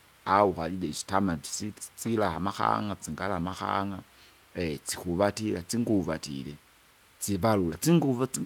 au kwajili jaistama ntsingi ntsila amakang'a singala amakang'a, sikuvatira singuvatire, sivarula singuve